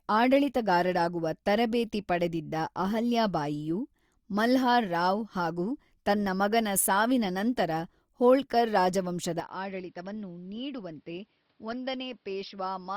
ಆಡಳಿತಗಾರಳಾಗುವ ತರಬೇತಿ ಪಡೆದಿದ್ದ ಅಹಲ್ಯಾ ಬಾಯಿಯು ಮಲ್ಱಾರ್‌ ರಾವ್‌ ಹಾಗೂ ತನ್ನ ಮಗನ ಸಾವಿನ ನಂತರ ಹೋಳ್ಕರ್‌ ರಾಜವಂಶದ ಆಡಳಿತವನ್ನು ನೀಡುವಂತೆ ಒಂದನೇ ಪೇಶ್ವಾ